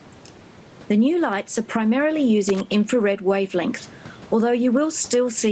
The new lights are primarily using infrared wavelength, although you will still see